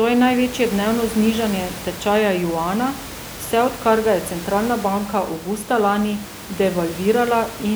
je največje dnevno znižanje tečaja juana, vse odkar ga je centralna banka avgusta lani devalvirala